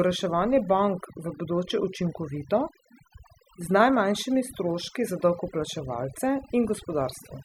bo reševanje bank v bodoče učinkovito, z najmanjšimi stroški za davkoplačevalce in gospodarstvo.